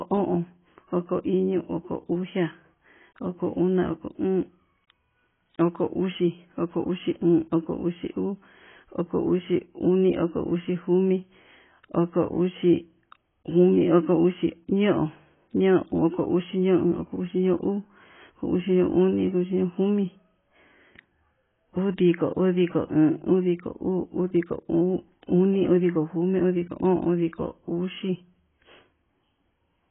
o'on, oko iño, oko uxia, oko una, oko uxia, oko ona, oko íín, oko uxi, oko uxi iin, oko uxi uu, oko uxi oni, oko uxi komi, oko ñeon ñeon, oko uxi ñeon iin, oko uxi uu, oko uxi ñeon oni, oko uxi ñeon komi, udiko, udiko iin, udiko uu, udiko oni, udiko komi, udiko o'on, udiko uxi.